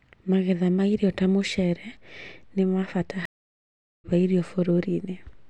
Magetha ma irio ta mũcere nĩ ma bata wa irio bũrũri-inĩ